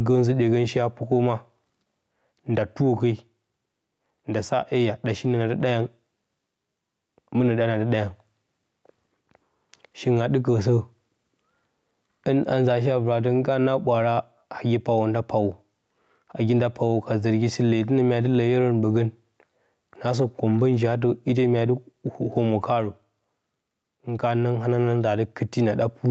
gə nzə dye gənshi a pukə ma nda tuuwo ke nadɨ ɗa yang man nə ɗa naɓə dɨ ɗa yang, shingin a ɗɨrə sə hɨn a nzaa shi a vɨratə, hɨn kana na ɓwa ara nagi pawo nda pawo nagi nda pawo ka zərgi sə lee tɨnə mga dɨ leeyərən ɓəagən naasə koombə njiyatə ite mya dɨ omwo kaarə hɨn kana nan hananangtə a dɨ kɨtti, na ɗa